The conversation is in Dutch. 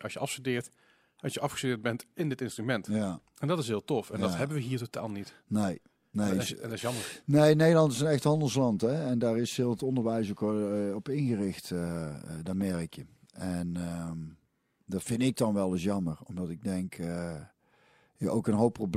als je afstudeert, als je afgestudeerd bent in dit instrument. Ja. En dat is heel tof. En dat hebben we hier totaal niet. Nee. Nee, dat, is, jammer. Nee, Nederland is een echt handelsland. Hè? En daar is heel het onderwijs ook eh, op ingericht. Uh, dat merk je. En ehm, dat vind ik dan wel eens jammer. Omdat ik denk, je ook een hoop